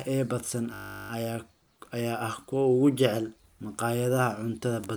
ee badsan ayaa ah kuwa ugu jecel maqaayadaha cuntada